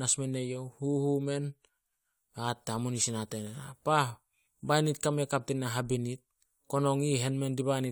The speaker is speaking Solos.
manas men e youh, huhu men, hamunisin hate nena, "Pah! be nit kame hakap dinai habinit. Konong i ih hen mendi ba nit